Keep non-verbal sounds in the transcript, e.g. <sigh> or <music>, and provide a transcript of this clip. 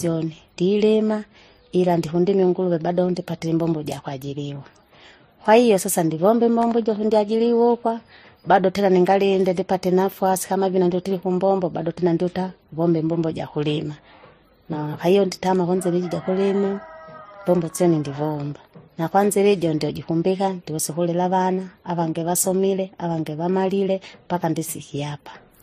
syone, ndilima, ila ndikundimye unguruve bado ndipate imbombo jakwajiriwa <noise> kwahiyo sasa ndivomba imbombo ijo kundiajiriwe ukwa <noise> bado tena ningalinde ndipate ndipate inafwasi kamavina nditiri kumbombo, bado tena ndiuta, kuvomba imbombo ijakulima <noise> nakwahiyo nditama kwanzira iji jakulima, <noise> imbombo syone ndivomba, nakwanzira ijo ndyojikumbika, ndikusikulila avana, avange vasomile, avange vamalile, mpaka ndisikie apa. <noise>